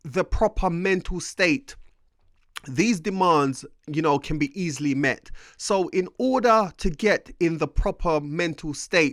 the proper mental state, these demands, you know, can be easily met. So, in order to get in the proper mental state,